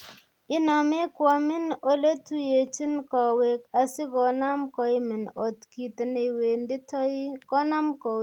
Inome koamin oletuyechin kowek asikonam koimin ot kit ne iwenditoi. Konam kouit